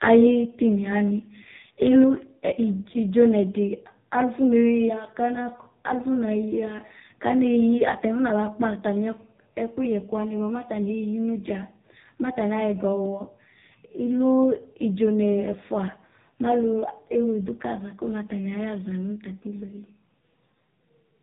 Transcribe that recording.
ayitimani; ile idzonedu alufune uya kana: alufunumia kanevi tasibaba kasitam. Ekuyekwani bua mataneeeyi moda, mataniayosgeswo, ilu idzo nefua malu ewledu kazay komeaniayaʒaŋ nutatilɛli.